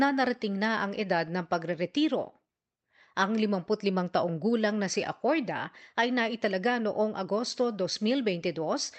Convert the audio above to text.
na narating na ang edad ng pagreretiro. Ang 55 taong gulang na si Acorda ay naitalaga noong Agosto 2022